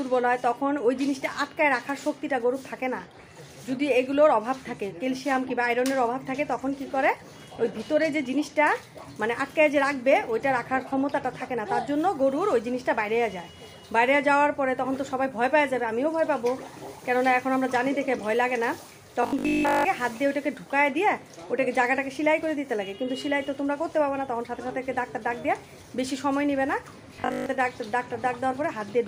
দুর্বল হয় তখন ওই জিনিসটা আটকায় রাখার শক্তিটা গরুর থাকে না যদি এগুলোর অভাব থাকে ক্যালসিয়াম কিংবা আয়রনের অভাব থাকে তখন কি করে ওই ভিতরে যে জিনিসটা মানে আটকায় যে রাখবে ওইটা রাখার ক্ষমতাটা থাকে না তার জন্য গরুর ওই জিনিসটা বাইরে যায় বাইরে যাওয়ার পরে তখন তো সবাই ভয় পাওয়া যাবে আমিও ভয় পাবো কেননা এখন আমরা জানি দেখে ভয় লাগে না তখন কি করা লাগে হাত দিয়ে ওটাকে ঢুকায় দিয়ে ওটাকে জায়গাটাকে সেলাই করে দিতে লাগে কিন্তু সেলাই তো তোমরা করতে পারবে না তখন সাথে সাথে ডাক্তার ডাক দিয়ে বেশি সময় নেবে না সাথে সাথে ডাক্তার ডাক্তার ডাক দেওয়ার পরে হাত দিয়ে